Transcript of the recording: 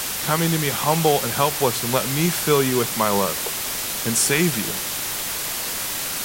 coming to me humble and helpless, and let me fill you with my love and save you.